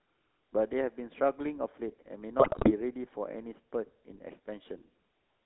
but they have been struggling of late and may not be ready for any spurt in expansion